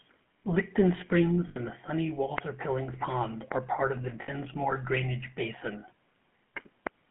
Licton Springs and the Sunny Walter-Pillings Pond are part of the Densmore Drainage Basin.